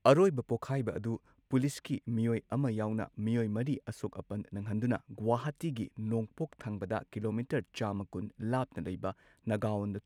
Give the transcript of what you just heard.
ꯑꯔꯣꯏꯕ ꯄꯣꯛꯈꯥꯢꯕ ꯑꯗꯨ ꯄꯨꯂꯤꯁꯀꯤ ꯃꯤꯑꯣꯏ ꯑꯃ ꯌꯥꯎꯅ ꯃꯤꯑꯣꯏ ꯃꯔꯤ ꯑꯁꯣꯛ ꯑꯄꯟ ꯅꯪꯍꯟꯗꯨꯅ ꯒꯨꯋꯥꯍꯥꯇꯤꯒꯤ ꯅꯣꯡꯄꯣꯛ ꯊꯪꯕꯗ ꯀꯤꯂꯣꯃꯤꯇꯔ ꯆꯥꯝꯃꯥ ꯀꯨꯟ ꯂꯥꯞꯅ ꯂꯩꯕ ꯅꯥꯒꯥꯎꯟꯗ